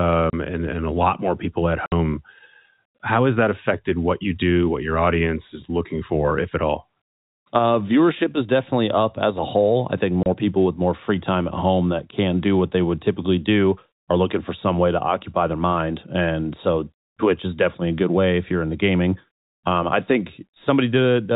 um, and and a lot more people at home? How has that affected what you do, what your audience is looking for, if at all? Uh, viewership is definitely up as a whole. I think more people with more free time at home that can do what they would typically do are looking for some way to occupy their mind. And so Twitch is definitely a good way if you're into gaming. Um, I think somebody did